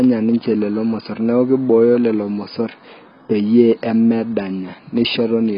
ninche lelo mosor. Naku kibooyo lelo mosor peyie emedanya. Nisho etoni